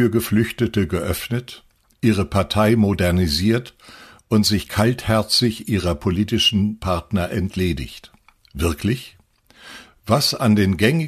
Geflüchtete geöffnet, ihre Partei modernisiert und sich kaltherzig ihrer politischen Partner entledigt. Wirklich? Was an den gängigsten